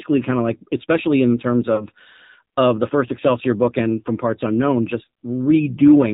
basically kind of like especially in terms of of the first Excelsior book and from parts unknown just redoing